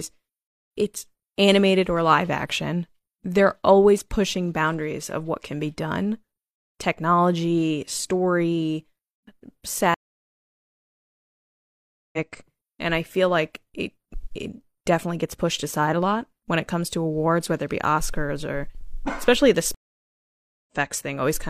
it's animated or live action. They're always pushing boundaries of what can be done. Technology, story, sets, music, and I feel like it it definitely gets pushed aside a lot when it comes to awards, whether it be Oscars or especially the special effects thing always kind